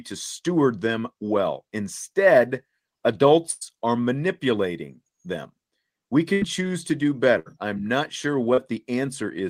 to steward them well. Instead, Adults are manipulating them. We can choose to do better. I'm not sure what the answer is